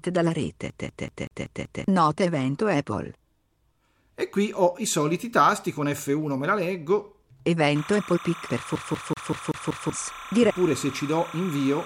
dalla rete. Note evento Apple. E qui ho i soliti tasti con F1 me la leggo. Evento Apple Peak Performance. Dire... Oppure se ci do invio. Usa le frecce orizzontali